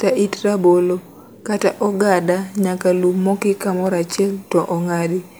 it rabolo, kata ogada nyaka lum mokik kamorachiel to ong'adi.